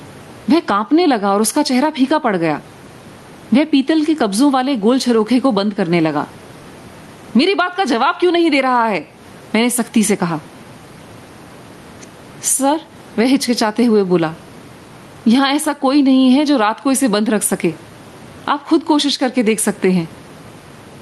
वह कांपने लगा और उसका चेहरा फीका पड़ गया वह पीतल के कब्जों वाले गोल छरोखे को बंद करने लगा मेरी बात का जवाब क्यों नहीं दे रहा है मैंने सख्ती से कहा सर वह हिचकिचाते हुए बोला यहां ऐसा कोई नहीं है जो रात को इसे बंद रख सके आप खुद कोशिश करके देख सकते हैं